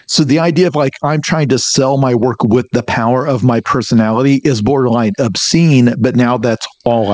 So the idea of like I'm trying to sell my work with the power of my personality is borderline obscene, but now that's all